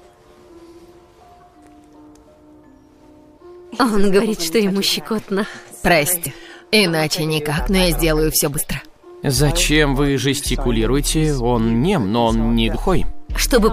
Он говорит, что ему щекотно. Прости, иначе никак, но я сделаю все быстро. Зачем вы жестикулируете? Он нем, но он не глухой чтобы